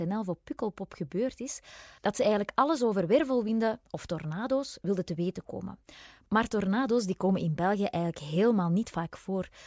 op Pukkelpop gebeurd is, dat ze eigenlijk alles over wervelwinden of tornado's wilde te weten komen. Maar tornado's die komen in België eigenlijk helemaal niet vaak voor.